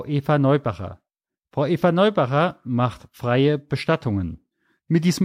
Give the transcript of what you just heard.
Eva Neubacher. Frau Eva Neubacher macht freie Bestattungen. Mit diesem